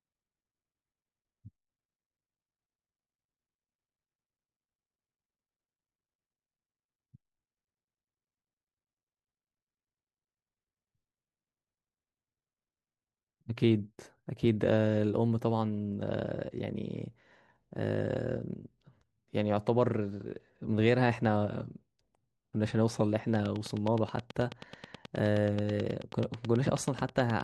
أكيد أكيد آه، الأم طبعا آه، يعني آه، يعني يعتبر من غيرها احنا مكناش هنوصل اللي احنا وصلنا له حتى آه، كنا- مكناش أصلا حتى ه-